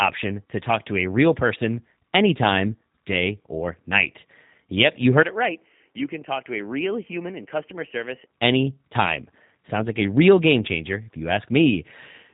option to talk to a real person anytime, day or night. Yep, you heard it right. You can talk to a real human in customer service anytime. Sounds like a real game changer, if you ask me.